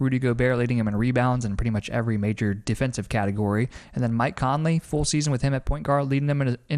Rudy Gobert leading them in rebounds in pretty much every major defensive category, and then Mike Conley, full season with him at point guard, leading them in, in